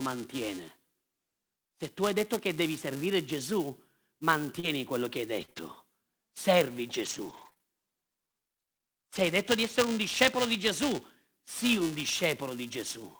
mantiene. Se tu hai detto che devi servire Gesù, mantieni quello che hai detto, servi Gesù. Se hai detto di essere un discepolo di Gesù, sii un discepolo di Gesù,